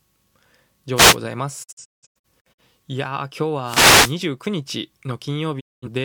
ジョーでございます。いや今日はもう29日の金曜日